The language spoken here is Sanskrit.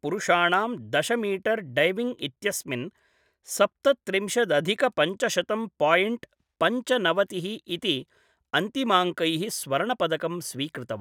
पुरुषाणां दश मीटर् डैविङ्ग् इत्यस्मिन् सप्त त्रिंशद् अधिक पञ्चशतं पायिण्ट् पञ्चनवतिः इति अन्तिमाङ्कैः स्वर्णपदकं स्वीकृतवान्।